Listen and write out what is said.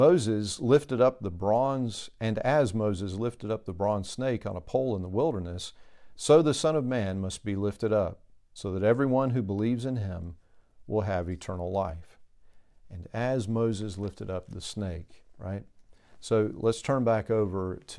Moses lifted up the bronze, and as Moses lifted up the bronze snake on a pole in the wilderness, so the Son of Man must be lifted up, so that everyone who believes in him will have eternal life. And as Moses lifted up the snake, right? So let's turn back over